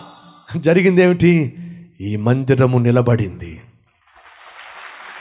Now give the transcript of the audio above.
జరిగిందేమిటి ఏమిటి ఈ మందిరము నిలబడింది